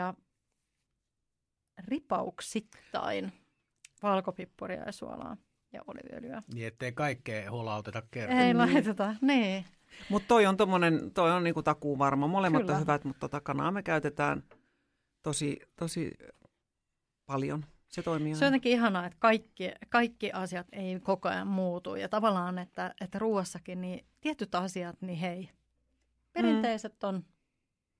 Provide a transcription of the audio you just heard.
ripauksittain valkopippuria ja suolaa ja oliviöljyä. Niin, ettei kaikkea holauteta kerran. Ei niin. laiteta, niin. Mutta toi on tommonen, toi on niinku takuu varma. Molemmat Kyllä. on hyvät, mutta tota kanaa me käytetään tosi, tosi paljon se toimii. Se on jotenkin ihanaa, että kaikki, kaikki asiat ei koko ajan muutu. Ja tavallaan, että, että ruuassakin niin tietyt asiat, niin hei, perinteiset mm. on,